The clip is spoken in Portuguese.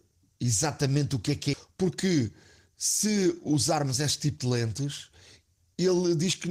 exatamente o que é que é porque se usarmos este tipo de lentes, ele diz que